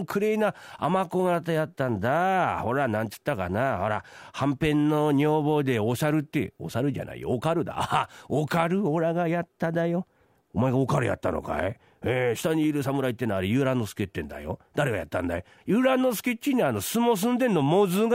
くれいな甘子型やったんだほらなんつったかなほらはんぺんの女房でお猿ってお猿じゃないよおかるだおかるおらがやっただよお前がおかるやったのかいえー、下にいる侍ってのはあれ遊覧之助ってんだよ誰がやったんだい遊覧之助っちにあの相撲寸んでんのモズが